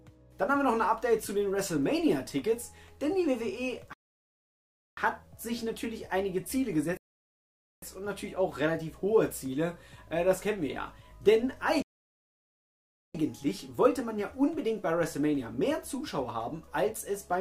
Dann haben wir noch ein Update zu den WrestleMania-Tickets, denn die WWE hat sich natürlich einige Ziele gesetzt und natürlich auch relativ hohe Ziele. Äh, das kennen wir ja. Denn eigentlich wollte man ja unbedingt bei WrestleMania mehr Zuschauer haben, als es beim